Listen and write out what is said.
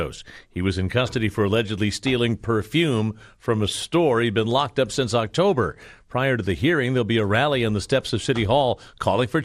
He was in custody for allegedly stealing perfume from a store. He'd been locked up since October. Prior to the hearing, there'll be a rally on the steps of City Hall calling for